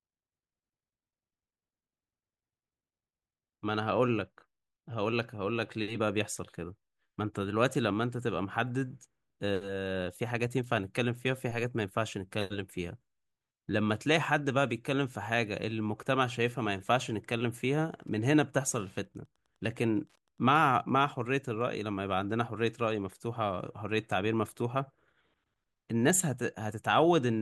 ما انا هقول لك هقول لك هقول لك ليه بقى بيحصل كده ما انت دلوقتي لما انت تبقى محدد آه في حاجات ينفع نتكلم فيها وفي حاجات ما ينفعش نتكلم فيها لما تلاقي حد بقى بيتكلم في حاجة اللي المجتمع شايفها ما ينفعش نتكلم فيها من هنا بتحصل الفتنة لكن مع مع حرية الرأي لما يبقى عندنا حرية رأي مفتوحة حرية تعبير مفتوحة الناس هت... هتتعود إن